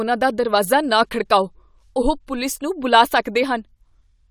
ਉਨ੍ਹਾਂ ਦਾ ਦਰਵਾਜ਼ਾ ਨਾ ਖੜਕਾਓ। ਉਹ ਪੁਲਿਸ ਨੂੰ ਬੁਲਾ ਸਕਦੇ ਹਨ।